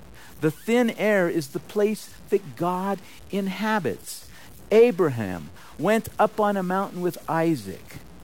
the thin air is the place that God inhabits. Abraham went up on a mountain with Isaac,